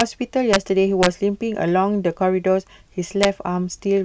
hospital yesterday he was limping along the corridors his left arm still